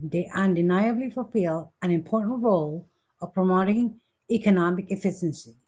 they undeniably fulfill an important role of promoting economic efficiency.